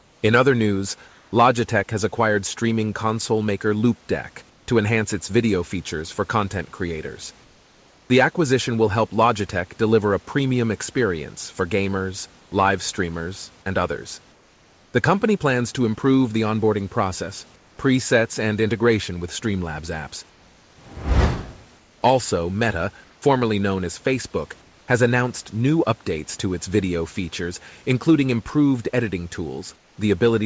In other news, Logitech has acquired streaming console maker Loupedeck to enhance its video features for content creators. The acquisition will help Logitech deliver a premium experience for gamers, live streamers, and others. The company plans to improve the onboarding process, presets, and integration with Streamlabs apps. Also, Meta, formerly known as Facebook, has announced new updates to its video features, including improved editing tools the ability